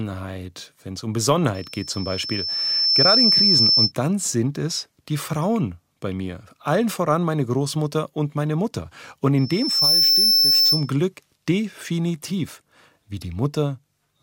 Gelassenheit, wenn es um Besonnenheit geht zum Beispiel. Gerade in Krisen. Und dann sind es die Frauen bei mir. Allen voran meine Großmutter und meine Mutter. Und in dem Fall stimmt es zum Glück definitiv. Wie die Mutter,